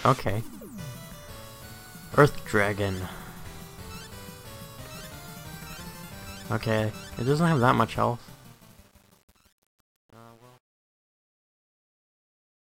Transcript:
okay. Earth Dragon. Okay, it doesn't have that much health. Uh, well.